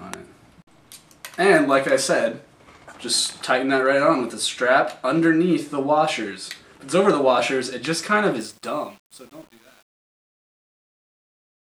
on it. And like I said, just tighten that right on with the strap underneath the washers. If it's over the washers, it just kind of is dumb, so don't do that. Tighten it on there nice